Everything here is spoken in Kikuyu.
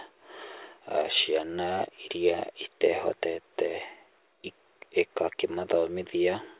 ciana iria itehotete ĩkakĩmathomithia